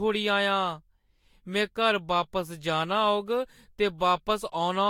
छोड़ी आया आं। में घर बापस जाना होग ते बापस औना